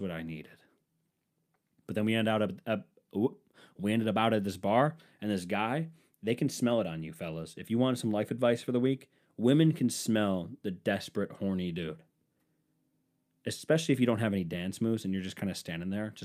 what I needed. But then we end out up, up we ended up out at this bar, and this guy, they can smell it on you, fellas. If you want some life advice for the week, women can smell the desperate, horny dude. Especially if you don't have any dance moves and you're just kind of standing there, just